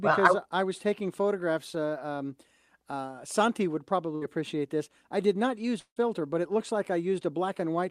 because well, I, I, was taking photographs. Uh, um, uh, Santi would probably appreciate this. I did not use filter, but it looks like I used a black and white